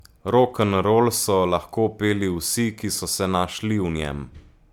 Rokenrol so lahko peli vsi, ki so se našli v njem.